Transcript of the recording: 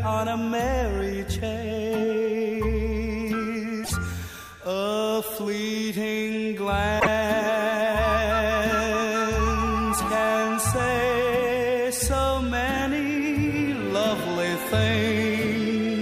on a merry chase, a fleeting glance can say so many lovely things.